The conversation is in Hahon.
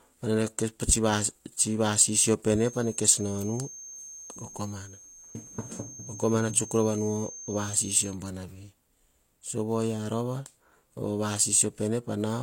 vasisio pene, pa nau